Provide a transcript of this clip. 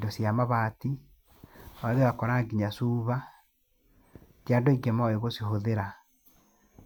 indo cia mabati, ũgathi ũgakora nginya cuba, ti andũ aingĩ moĩ gũcihũthĩra